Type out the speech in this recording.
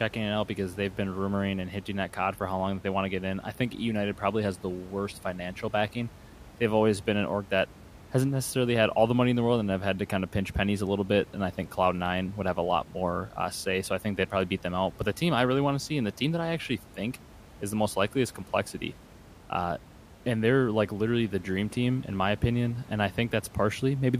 checking it out because they've been rumoring and hinting that COD for how long that they want to get in. I think E United probably has the worst financial backing. They've always been an org that hasn't necessarily had all the money in the world and have had to kind of pinch pennies a little bit. And I think Cloud9 would have a lot more uh, say. So I think they'd probably beat them out. But the team I really want to see and the team that I actually think is the most likely is Complexity. Uh, and they're like literally the dream team, in my opinion. And I think that's partially maybe